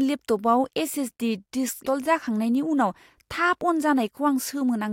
लेपट'पआव SSD. Disk install जाखांनायनि उनाव थाबनो अन जानायखौ आं सोमोनांदोंमोन!